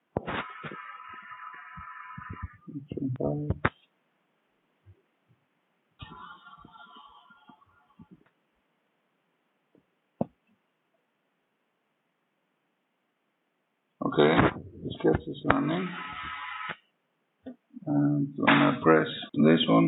Okay, this sketch is running. And when I press this one,